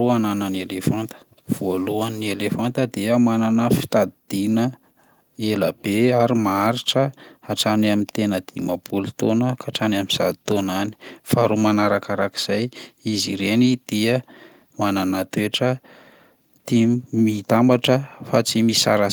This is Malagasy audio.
ananan'ny elefanta: voalohany ny elefanta dia manana fitadidiana elabe ary maharitra hatrany amin'ny tena dimampolo taona ka hatrany amin'ny zato taona any, faharoa manarakarak'izay izy ireny dia manana toetra tia mitambatra fa tsy